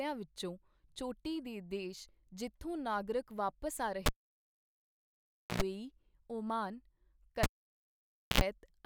ਵਿੱਚੋਂ, ਚੋਟੀ ਦੇ ਦੇਸ਼ ਜਿੱਥੋਂ ਨਾਗਰਿਕ ਵਾਪਸ ਆ ਰਹੇ ਯੂਏਈ, ਓਮਾਨ, ਕੁਵੈਤ